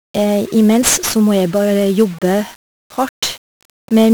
Imens så må jeg bare jobbe hardt med